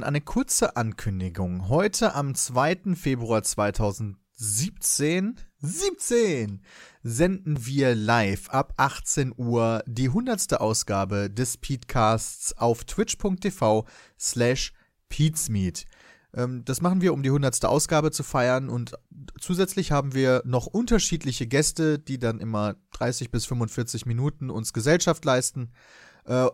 eine kurze Ankündigung. Heute am 2. Februar 2017, 17, senden wir live ab 18 Uhr die 100. Ausgabe des Peatcasts auf twitch.tv slash peatsmeet. Ähm, das machen wir, um die 100. Ausgabe zu feiern und zusätzlich haben wir noch unterschiedliche Gäste, die dann immer 30 bis 45 Minuten uns Gesellschaft leisten. Äh,